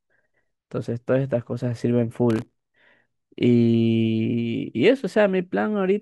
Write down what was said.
Entonces, todas estas cosas sirven full. Y, y eso, o sea, mi plan ahorita